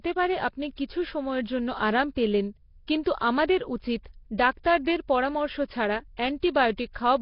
হতে পারে আপনি কিছু সময়ের জন্য আরাম পেলেন, কিন্তু আমাদের উচিত ডাক্তারদের পরামর্শ ছাড়া অ্যান্টিবায়োটিক খাওয়া